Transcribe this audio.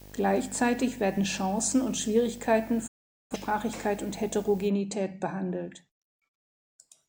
Gleichzeitig werden Chancen und Schwierigkeiten Mehrsprachigkeit und Heterogenität behandelt.